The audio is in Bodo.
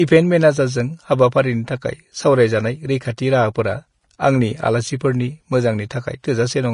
इभेन्ट मेनेजारजों हाबाफारिनि थाखाय सावरायजानाय रैखाथि राहाफोरा आंनि आलासिफोरनि मोजांनि थाखाय थोजासे